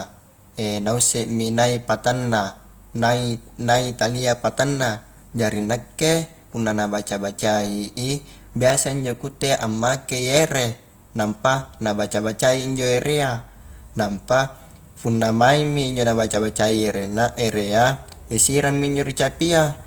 na ussemi nai patanna nai-nai talia patanna jari nakke punna nabaca-bacai i, biasa injo kutte ammakei ere nampa nabaca-bacai injo erea, nampa punna maingmi injo nabaca-bacai erenna-erea ri sirangmi injo ri capia